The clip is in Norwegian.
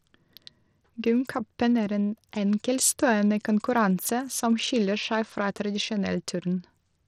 Gymcupen er en enkeltstående konkurranse som skiller seg fra tradisjonell turn.